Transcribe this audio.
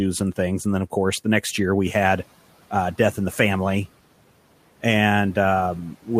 issues and things. And then, of course, the next year we had uh, Death in the Family and um, with